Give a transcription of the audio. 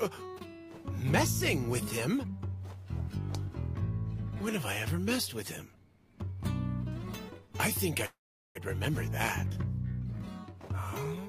messing with him? When have I ever messed with him? I think I'd remember that. Huh?